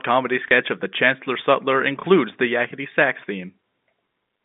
comedy sketch of Chancellor Sutler includes the "Yakety Sax" theme.